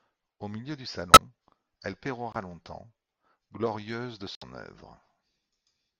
Au milieu du salon, elle pérora longtemps, glorieuse de son œuvre.